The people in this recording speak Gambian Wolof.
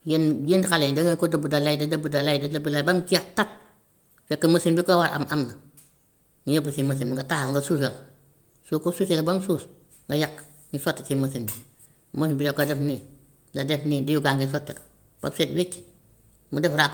yéen yéen xale yi dangeen ko dëbb di lay di dëbb di lay di dëbb di lay ba mu jeex tàq fekk machine bi ko war am am na ñu yóbbu si machine nga taal nga suusal, soo ko suusalee ba mu suus nga yekk ñu sotti ci machine bi, machine bi da koy def nii nga def nii diw gaa ngi sottiku ba mu set wecc mu def ràkkal